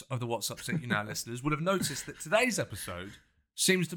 of the What's Upset You Now listeners would have noticed that today's episode seems to